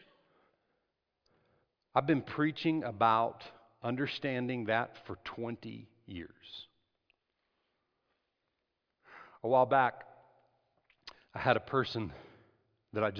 i've been preaching about understanding that for 20 years. A while back, I had a person that I